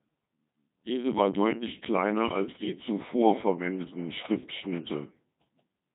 Diese war deutlich kleiner als die zuvor verwendeten Schriftschnitte.